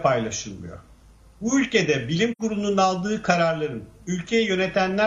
paylaşılmıyor. Bu ülkede bilim kurulunun aldığı kararların ülkeyi yönetenler